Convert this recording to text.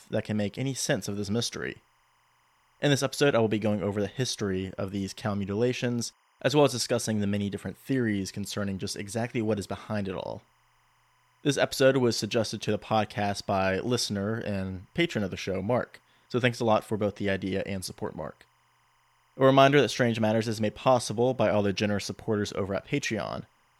that can make any sense of this mystery. In this episode, I will be going over the history of these cow mutilations, as well as discussing the many different theories concerning just exactly what is behind it all. This episode was suggested to the podcast by listener and patron of the show, Mark, so thanks a lot for both the idea and support, Mark. A reminder that Strange Matters is made possible by all the generous supporters over at Patreon,